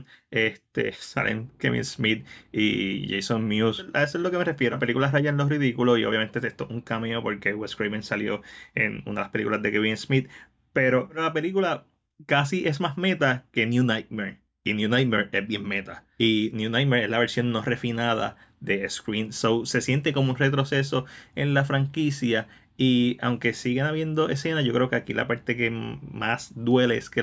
Este, salen Kevin Smith y Jason Mewes. A eso es lo que me refiero. Películas rayan los ridículos y obviamente esto un cameo porque Wes Craven salió en una de las películas de Kevin Smith. Pero la película casi es más meta que New Nightmare. Y New Nightmare es bien meta. Y New Nightmare es la versión no refinada de Screen. So se siente como un retroceso en la franquicia. Y aunque sigan habiendo escenas, yo creo que aquí la parte que más duele es que